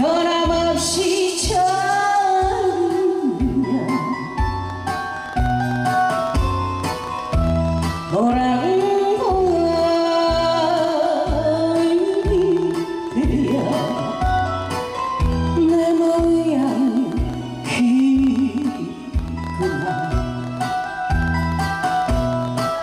변함없이 전년 노랑보이 들여 내 모양이 그구나